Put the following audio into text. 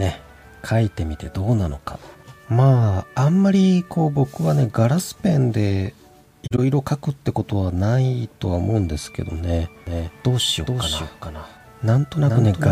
ね書いてみてどうなのかまああんまりこう僕はねガラスペンでいろいろ書くってことはないとは思うんですけどねどうしよっかななんとなくねガ